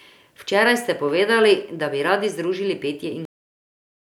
Včeraj ste povedali, da bi radi združili petje in